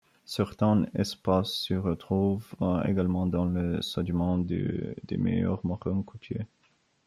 Certaines espèces se retrouvent également dans les sédiments des milieux marins côtiers.